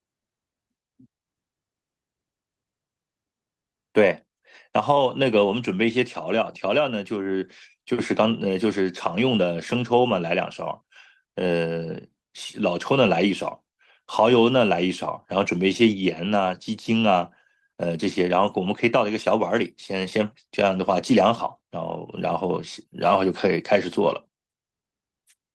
对，然后那个我们准备一些调料，调料呢就是就是刚呃就是常用的生抽嘛，来两勺，呃西老抽呢来一勺，蚝油呢来一勺，然后准备一些盐呐、鸡精啊，呃这些，然后我们可以倒到一个小碗里，先先这样的话计量好，然后然后然后就可以开始做了。